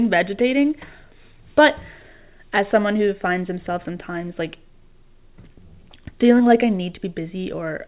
vegetating. But as someone who finds himself sometimes like feeling like I need to be busy or